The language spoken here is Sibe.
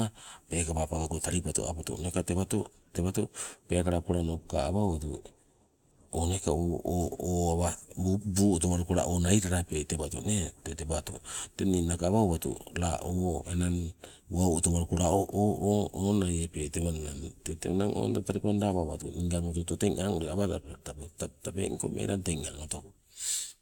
peekala pagago talipatu apatu o nee ka tewoto peekala ka polanoke awa oweitope o nee ka o awa buu oto waluko la nailalape? Tewato nee tee tewato, ninnaka awa owatu la o enang wau otowaluko la o naiepe tewanang. Tee tewananeng owanda apago ngang oto oto tabeng teng aang otoko.